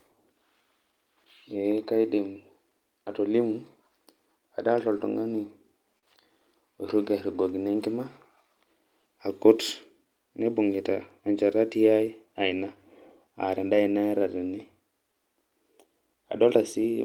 kaidim atolimu, kadolita oltung'ani ogira airugokino enkima akut. neibung'ita enchata tiae aina tenda aina ee tatene adolita sii